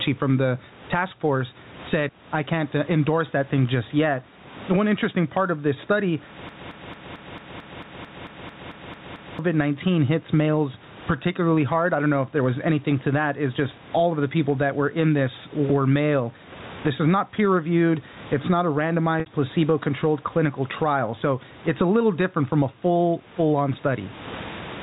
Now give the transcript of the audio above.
from the task force said, I can't uh, endorse that thing just yet. One interesting part of this study COVID 19 hits males particularly hard. I don't know if there was anything to that, is just all of the people that were in this were male. This is not peer reviewed. It's not a randomized placebo controlled clinical trial. So it's a little different from a full, full on study.